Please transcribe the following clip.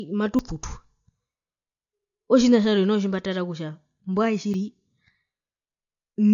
matusutwa otjina tjarwe noho tjimbatara kutja mbwae tjiri